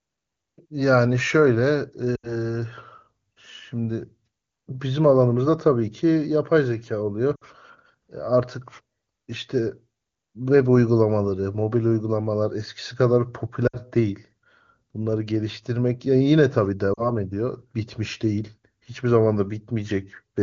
Yani şöyle ee, şimdi Bizim alanımızda tabii ki yapay zeka oluyor. E, Artık işte web uygulamaları, mobil uygulamalar eskisi kadar popüler değil. Bunları geliştirmek yani yine tabii devam ediyor. Bitmiş değil. Hiçbir zaman da bitmeyecek